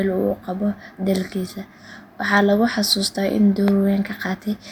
uu u qabo dalkiisa. Waxaa lagu xasuustaa inuu door weyn ka qaatay